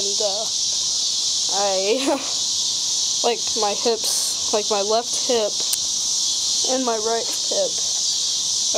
uh, I, like my hips, like my left hip and my right hip